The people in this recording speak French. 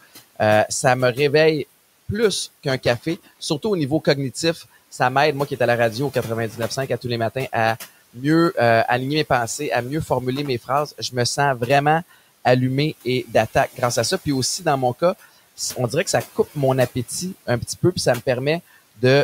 Euh, ça me réveille plus qu'un café, surtout au niveau cognitif. Ça m'aide, moi qui est à la radio au 99.5 à tous les matins, à mieux euh, aligner mes pensées, à mieux formuler mes phrases. Je me sens vraiment allumé et d'attaque grâce à ça. Puis aussi, dans mon cas, on dirait que ça coupe mon appétit un petit peu, puis ça me permet de